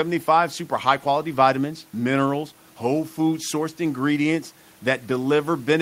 75 super high quality vitamins, minerals, whole food sourced ingredients that deliver